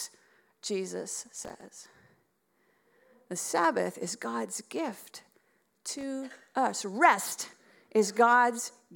Jesus says. The Sabbath is God's gift to us. Rest is God's